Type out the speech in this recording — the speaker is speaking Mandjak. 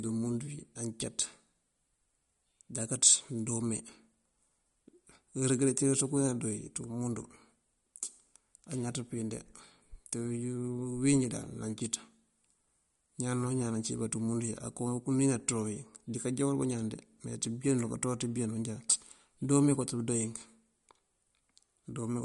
ţí umundu uwí ana caţ já káţ ndoomee nërëgëretirëţ koowí nandoowí ţí umundu añaţ pëwín de ţí bíwínjí dal nancíţ. Ñaan o ñaan nancí bá ţí umundu wí aká unu wi natowí dikajá wul bañaan de me ţí been nul kaţo ţí been nul nënjá undoomee kawut pëdoo yink andoomee